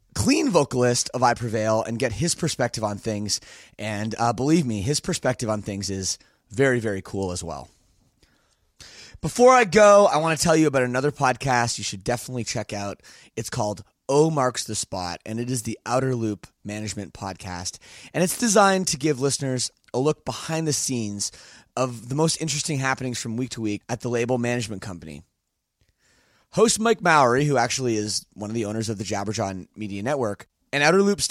clean vocalist of I Prevail, and get his perspective on things. And uh, believe me, his perspective on things is very, very cool as well. Before I go, I want to tell you about another podcast you should definitely check out. It's called O marks the spot, and it is the Outerloop Management Podcast. And it's designed to give listeners a look behind the scenes of the most interesting happenings from week to week at the label management company. Host Mike Mowery, who actually is one of the owners of the Jabberjaw Media Network, and Outerloop